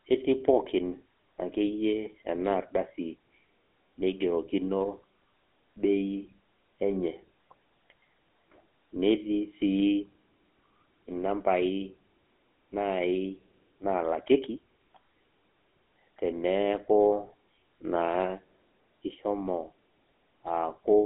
ketii pookin akeyie enardasi neigerokino bei enye. Netii si inambai nai nalakieki, teneeku naa ishomo aaku